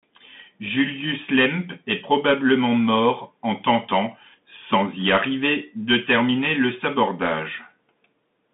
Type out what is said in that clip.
Julius Lemp est probablement mort en tentant, sans y-arriver de terminer le sabordage.